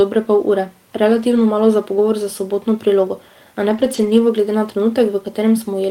dobre pol ure, relativno malo za pogovor za Sobotno prilogo, a neprecenljivo glede na trenutek, v katerem smo